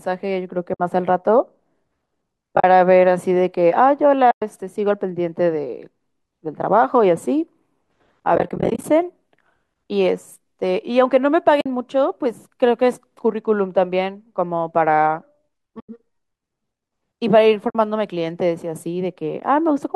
mensaje, yo creo que más al rato, para ver así de que, ah, yo la, este, sigo al pendiente de, del trabajo y así, a ver qué me dicen. Y este, y aunque no me paguen mucho, pues creo que es currículum también, como para... Y para ir formándome clientes y así, de que, ah, me gustó